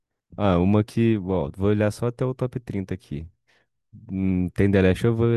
Ah, uma que, ó, vou olhar só até o top 30 aqui. Hum, tem The Last of Us